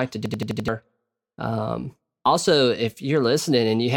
to do more. Um, also, if you're listening and you have